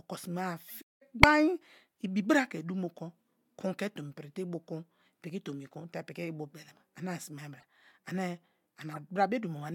sima-a ibi bra ke dumo kon, kun ke tomi prite ibu kun piki tomi kun te piki ibu belema ane ani simeri bra ane ana bra bo dumo ma ane